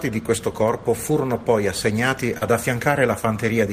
di questo corpo furono poi assegnati ad affiancare la fanteria di